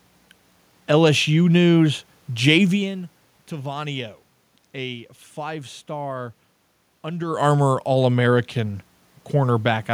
LSU news, Javien Toviano, a five star Under Armour All American cornerback